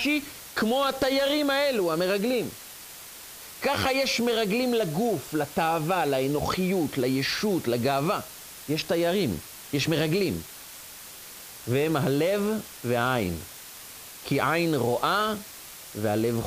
כמו התיירים האלו, המרגלים. ככה יש מרגלים לגוף, לתאווה, לאנוכיות, לישות, לגאווה. יש תיירים, יש מרגלים. והם הלב והעין. כי עין רואה והלב